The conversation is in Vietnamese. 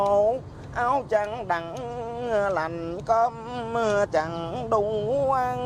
khổ Áo trắng đặng lành cơm chẳng đủ